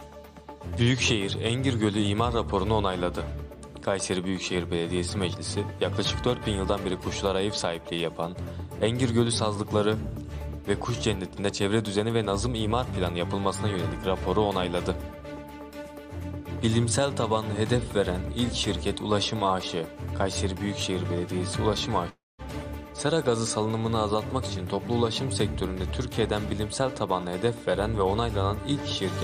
Büyükşehir Engir Gölü imar raporunu onayladı. Kayseri Büyükşehir Belediyesi Meclisi yaklaşık 4000 yıldan beri kuşlara ev sahipliği yapan Engir Gölü sazlıkları ve kuş cennetinde çevre düzeni ve nazım imar planı yapılmasına yönelik raporu onayladı. Bilimsel tabanlı hedef veren ilk şirket Ulaşım Aşı. E, Kayseri Büyükşehir Belediyesi Ulaşım Aşı. Sera gazı salınımını azaltmak için toplu ulaşım sektöründe Türkiye'den bilimsel tabanlı hedef veren ve onaylanan ilk şirket